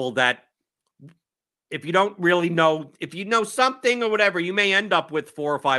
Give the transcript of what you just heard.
that if you don't really know, if you know something or whatever, you may end up with four or five